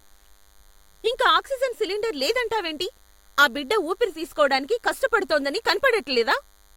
ఇంక oxygen cylinder లేదంటావేంటి? ఆ బిడ్డ ఊపిరి తీస్కోవటానికి కష్టపడుతోందని కనపడట్లేదా?